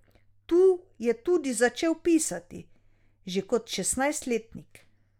Tu je tudi začel pisati, že kot šestnajstletnik.